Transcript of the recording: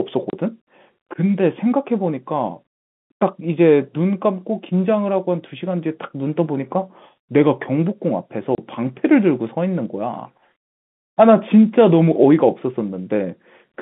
없었거든? 근데 생각해보니까 딱 이제 눈 감고 긴장을 하고 한 두 시간 뒤에 딱 눈 떠보니까 내가 경복궁 앞에서 방패를 들고 서 있는 거야. 아, 나 진짜 너무 어이가 없었었는데,